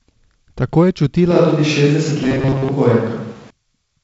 Tako je čutila tudi šestdesetletna upokojenka.